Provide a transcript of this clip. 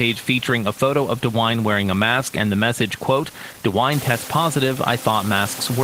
page featuring a photo of DeWine wearing a mask and the message, quote, DeWine tests positive, I thought masks